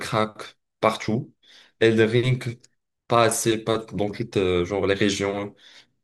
crack partout. Elden Ring, pas assez, pas dans toutes euh, genre, les régions.